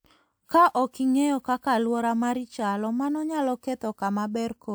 Ka ok ing'eyo kaka alwora mari chalo, mano nyalo ketho kama ber